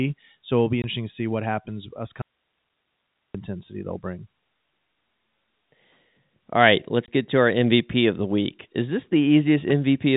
So it'll be interesting to see what happens us coming intensity they'll bring. All right, let's get to our MVP of the week. Is this the easiest MVP